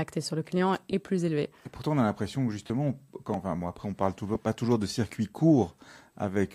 impacté sur le client est plus élevé. pourtant, on a l'impression, justement, quand, enfin, bon, après, on parle pas toujours de circuit court avec,